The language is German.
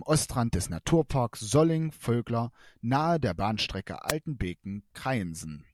Ostrand des Naturpark Solling-Vogler nahe der Bahnstrecke Altenbeken–Kreiensen.